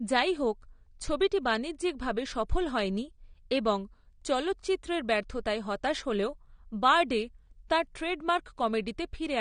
যাইহোক, ছবিটি বাণিজ্যিকভাবে সফল হয়নি এবং চলচ্চিত্রের ব্যর্থতায় হতাশ হলেও বারডে তাঁর ট্রেডমার্ক কমেডিতে ফিরে